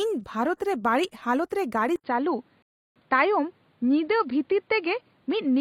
ᱤᱧ ᱵᱷᱟᱨᱚᱛ ᱨᱮ ᱵᱟᱹᱲᱤᱡ ᱦᱟᱞᱚᱛᱨᱮ ᱜᱟᱹᱰᱤ ᱪᱟᱹᱞᱩ ᱛᱟᱭᱚᱢ ᱧᱤᱫᱟᱹ ᱵᱷᱤᱛᱟᱹᱨ ᱛᱮᱜᱮ ᱢᱤᱫ